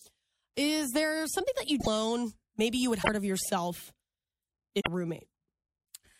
Is there something that you alone? Maybe you would part of yourself roommate.